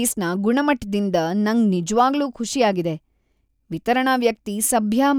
ಸರ್ವಿಸ್ನ ಗುಣಮಟ್ಟದಿಂದ್ ನಂಗ್ ನಿಜ್ವಾಗ್ಲೂ ಖುಷಿ ಆಗಿದೆ. ವಿತರಣಾ ವ್ಯಕ್ತಿ ಸಭ್ಯ